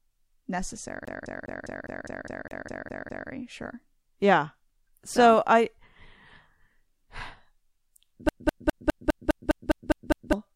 Necessary, sure. Yeah. So, so I. But still,